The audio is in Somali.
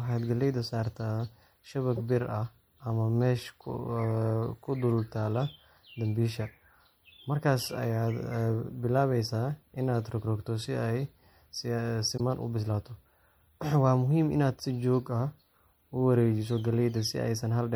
waxaad galleyda saartaa shabag bir ah ama mesh ku dul taalla dambiisha. Markaas ayaad bilaabaysaa inaad rogrogto si ay si siman u bislaato. Waa muhiim inaad si joogto ah u wareejiso galleyda si aysan hal